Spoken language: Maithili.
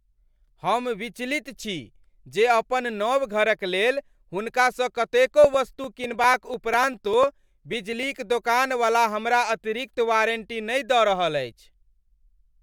हम विचलित छी जे अपन नव घरक लेल हुनकासँ कतेको वस्तु कीनबाक उपरान्तो बिजली क दोकानवला हमरा अतिरिक्त वारण्टी नहि दऽ रहल अछि।